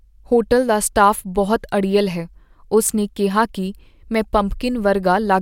Hotel ਦਾ staff ਬਹੁਤ ਅੜੀਅਲ ਹੈ। ਉਸ ਨੇ ਕਿਹਾ ਕੀ ਮੈਂ ਪੰਪਕਿੰਨ ਵਰਗਾ ਲੱਗ